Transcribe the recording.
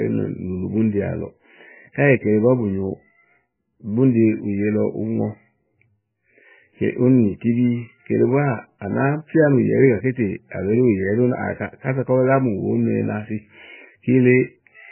nùlu búni ɖi àlɔɔ, káèè kele búá bù nyo, búniɖi ùye lɔ ùú ŋɔ úni nyì tíɖí kele búáà, à nàáá fia ni ùye ɛɖí gàké tè àbelí ùye ɛɖí étè àbelí ùye ɛɖí únáa kása kɔ zá mù wòó no ina si kile